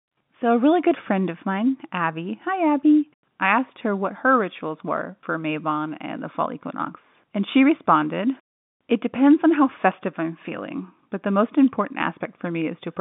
So, a really good friend of mine, Abby, hi Abby, I asked her what her rituals were for Mabon and the fall equinox. And she responded, It depends on how festive I'm feeling, but the most important aspect for me is to